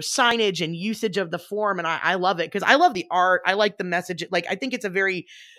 signage and usage of the form. And I, I love it because I love the art. I like the message. Like, I think it's a very